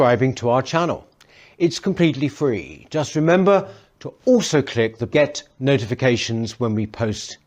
subscribing to our channel. It's completely free. Just remember to also click the bell get notifications when we post